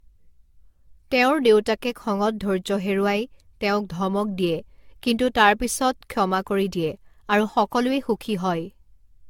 তেওঁৰ দেউতাকে খঙত ধৈৰ্য হেৰুৱাই তেওঁক ধমক দিয়ে কিন্তু তাৰ পিছত ক্ষমা কৰি দিয়ে আৰু সকলোৱে সুখী হয়।